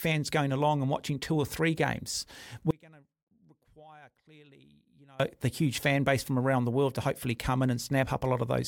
fans going along and watching two or three games? We're know, the huge fan base from around the world to hopefully come in and snap up a lot of those